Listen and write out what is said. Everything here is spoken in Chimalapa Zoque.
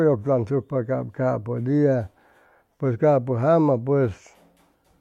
juyʉgchamsucpa capʉ dia pues capʉ jama pues